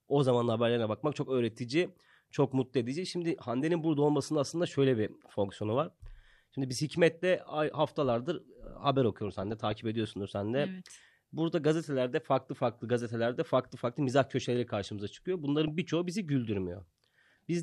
o zaman haberlerine bakmak çok öğretici, çok mutlu edici. Şimdi Hande'nin burada olmasının aslında şöyle bir fonksiyonu var. Şimdi biz Hikmet'le haftalardır haber okuyoruz Hande, takip ediyorsundur sen de. Evet. Burada gazetelerde farklı farklı gazetelerde farklı farklı mizah köşeleri karşımıza çıkıyor. Bunların birçoğu bizi güldürmüyor. Biz